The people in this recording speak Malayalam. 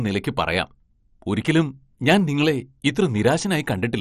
നിലയ്ക്ക് പറയാം, ഒരിക്കലും ഞാൻ നിങ്ങളെ ഇത്ര നിരാശനായി കണ്ടിട്ടില്ല.